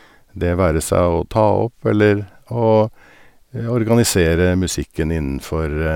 Det være seg å ta opp eller å organisere musikken innenfor